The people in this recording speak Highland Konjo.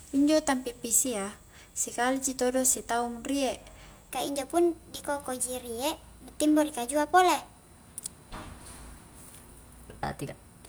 injo utang pippisi a, sikali ji todo sitaung riek ka injo pun ri koko ji riek nu timbo ri kajua pole